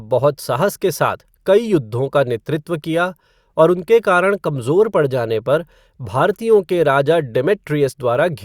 बहुत साहस के साथ कई युद्धों का नेतृत्व किया, और उनके कारण कमजोर पड़ जाने पर, भारतीयों के राजा डेमेट्रियस द्वारा घेर